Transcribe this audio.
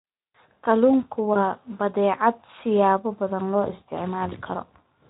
Kalluunku waa badeecad siyaabo badan loo isticmaali karo.